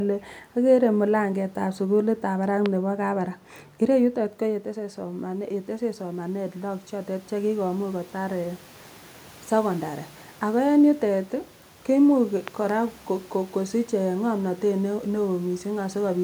ole kikere mulanget ab sukulit ab barak nebo kabarak, ireyutok koyeteset somanet lok chotet chekikomuch kotar eh secondary ako en yute kimuch koraa kisich ee ngomnotet neo missing asikopit